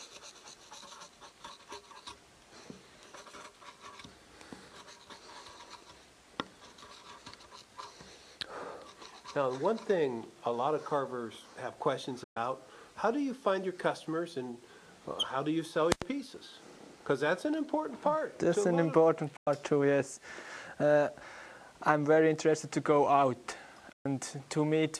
Now, one thing a lot of carvers have questions about, how do you find your customers and uh, how do you sell your pieces? Because that's an important part. That's an important part too, yes. Uh, I'm very interested to go out and to meet